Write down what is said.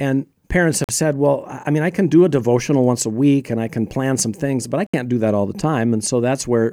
And parents have said, well, I mean, I can do a devotional once a week and I can plan some things, but I can't do that all the time. And so that's where